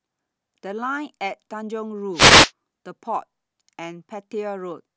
The Line At Tanjong Rhu The Pod and Petir Road